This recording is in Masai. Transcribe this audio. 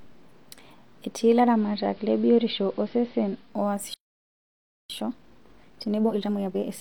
Etii laramatak lebiotisho osesen oosisho tenebo iltamoyia pee